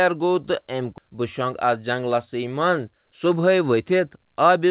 تٔمۍ کوٚر ییٚتہِ روزنُک ییٚلہِ سُہ صُبحٲے وۄتھ، سُہ